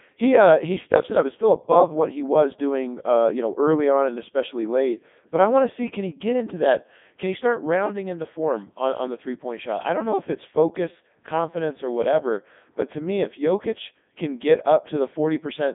he uh, he steps it up. It's still above what he was doing, uh, you know, early on and especially late. But I want to see can he get into that? Can he start rounding into form on, on the three point shot? I don't know if it's focus, confidence, or whatever. But to me, if Jokic can get up to the 40%,